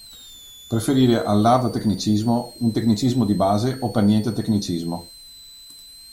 Preferire all'hard tecnicismo un tecnicismo di base o per niente tecnicismo.